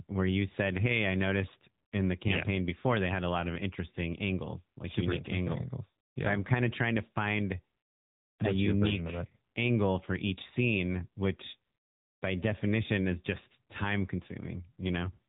where you said, Hey, I noticed in the campaign yeah. before they had a lot of interesting angles, like Super unique angles. angles. Yeah. So I'm kind of trying to find What's a unique angle for each scene, which by definition is just time consuming, you know?